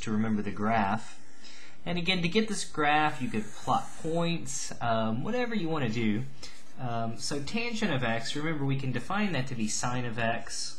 to remember the graph. And again, to get this graph, you could plot points, um, whatever you want to do. Um, so tangent of x, remember we can define that to be sine of x